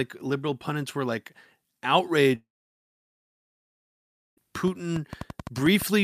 like liberal pundits were like outraged Putin briefly